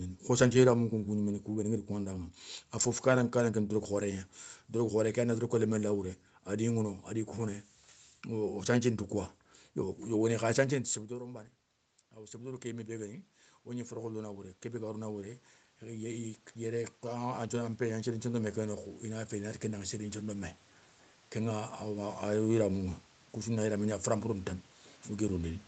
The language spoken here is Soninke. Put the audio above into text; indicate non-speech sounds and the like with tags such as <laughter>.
rondini, kho santhié yiramou nkounkou ni kou béni ngadi koŋandaŋa. A fo kanankéni doroké khoré gna, doloké khoré ké yani a na doloko lémmé la wouré. a di ŋouno adi koufouné, yo wo santhiéne ti kouwa yo yogoni kha santhiéné ti samba doro nbana. bawo samba doro ké yimmé bé guéni, o gni forokho lona wouré kébé ga rona wouré <hesitation> a nthiondomé ké ga nokhou i na féyi i nati kendaŋa sédi nthiondomé. kéŋa a wa awo yiramouŋa koussouna na yiramou nfaranporondi tane, wo gui rondi